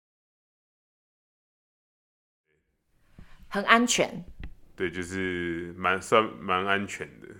是完全没有人，对，很安全，对，就是蛮算蛮安全的。